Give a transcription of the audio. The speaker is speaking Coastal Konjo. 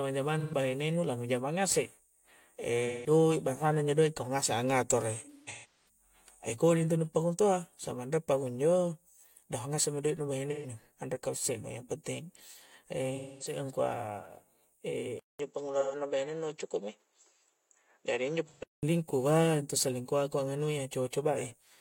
jamang-jamang bahi'nenu langu'jama' ngase' e' doi', njo' doi' kau ngase' a' ngatoro'i beh e' kodi' intu' nu pakuntoa' samang re' pa' kunjo', dahung ngasengmi do'i nu bahi'nenu anre' kausse' yang penting, e' ngangkua' e' injo' pengeluaranna' bahi'ne nu cukup mi jadi injo' selingkuh' wah intu' selingkuh' a' ngangkua' anu'i ya co' cobai'i